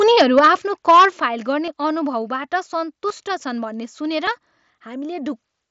उनीहरू आफ्नो कर फाइल गर्ने अनुभवबाट सन्तुष्ट छन् भन्ने सुनेर हामीले ढुक्क